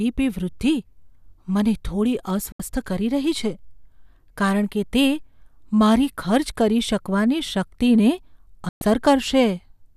GDP. વૃદ્ધિ મને થોડી અસ્વસ્થ કરી રહી છે, કારણ કે તે મારી ખર્ચ કરી શકવાની શક્તિને અસર કરશે.